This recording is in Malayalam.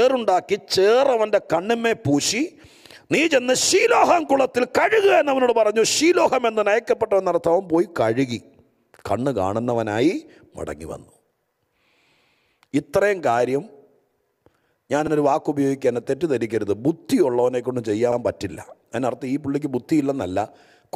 ചേറുണ്ടാക്കി ചേറവൻ്റെ കണ്ണിമേ പൂശി നീ ചെന്ന് ശീലോഹം കുളത്തിൽ കഴുകുക എന്നവനോട് പറഞ്ഞു ശീലോഹം എന്ന് നയക്കപ്പെട്ടവെന്നർത്ഥവൻ പോയി കഴുകി കണ്ണ് കാണുന്നവനായി മടങ്ങി വന്നു ഇത്രയും കാര്യം ഞാനൊരു വാക്കുപയോഗിക്കുക എന്നെ തെറ്റിദ്ധരിക്കരുത് ബുദ്ധിയുള്ളവനെ കൊണ്ട് ചെയ്യാൻ പറ്റില്ല അതിനർത്ഥം ഈ പുള്ളിക്ക് ബുദ്ധിയില്ലെന്നല്ല